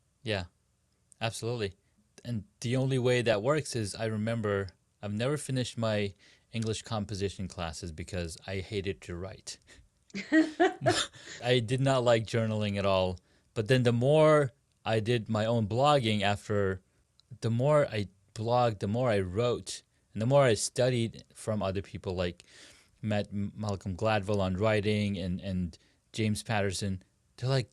Yeah, absolutely. And the only way that works is I remember I've never finished my English composition classes because I hated to write. I did not like journaling at all. But then the more I did my own blogging after the more I blogged, the more I wrote, and the more I studied from other people like met Malcolm Gladwell on writing and and James Patterson, they're like